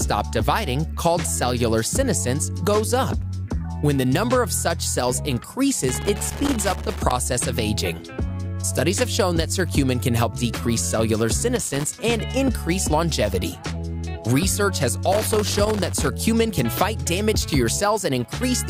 stopped dividing, called cellular senescence, goes up, when the number of such cells increases, it speeds up the process of aging. Studies have shown that curcumin can help decrease cellular senescence and increase longevity. Research has also shown that curcumin can fight damage to your cells and increase